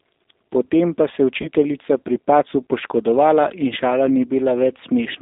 Potem pa se je učiteljica pri padcu poškodovala in šala ni bila več smešna.